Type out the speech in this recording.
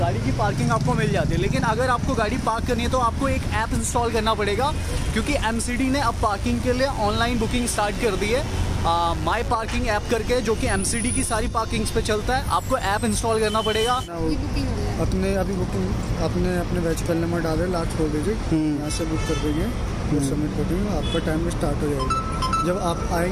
गाड़ी की पार्किंग आपको मिल जाती है लेकिन अगर आपको गाड़ी पार्क करनी है तो आपको एक ऐप इंस्टॉल करना पड़ेगा क्योंकि एम ने अब पार्किंग के लिए ऑनलाइन बुकिंग स्टार्ट कर दी है माई पार्किंग ऐप करके जो कि एम की सारी पार्किंग्स पे चलता है आपको ऐप इंस्टॉल करना पड़ेगा अपने अभी बुकिंग अपने अपने वेजिकल नंबर डाले लास्ट फोर डिजिट यहाँ से बुक कर देंगे सबमिट हम्म। कर देंगे आपका टाइम स्टार्ट हो जाएगा जब आप आएंगे